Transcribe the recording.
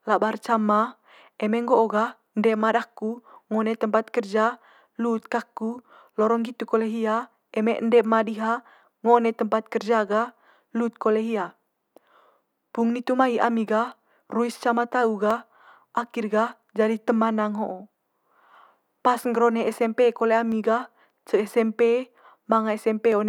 labar cama eme nggo'o gah ende ema daku ngo one tempat kerja lut kaku lorong nggitu kole hia eme ende ema diha ngo one tempat kerja gah lut kole hia. Pung nitu mai ami gah ruis cama tau gah akhir gah jadi teman nang ho'o. Pas ngger one SMP kole ami gah ca SMP manga SMP one